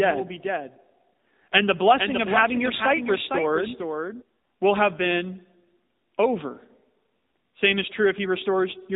you will be dead. And the blessing of having your sight restored will have been over. Same is true if He restores your